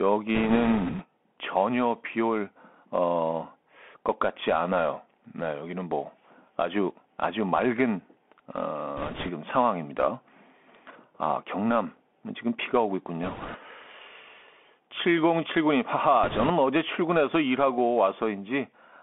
여기는 전혀 비올, 어, 것 같지 않아요. 네, 여기는 뭐 아주, 아주 맑은, 어, 지금 상황입니다. 아, 경남. 지금 비가 오고 있군요. 7079님, 하하, 저는 어제 출근해서 일하고 와서인지